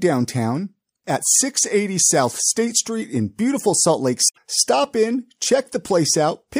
downtown at 680 South State Street in beautiful Salt Lake Stop in, check the place out, pick